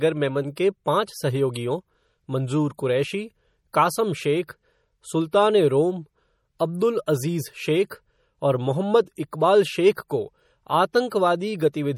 मेमन के पांच सहयोगियों, मंजूर कुरैशी, कासम शेख, सुल्तान ए रोम, अब्दुल अज़ीज़ शेख, और मोहम्मद इक़बाल शेख को आतंकवादी गतिविधियों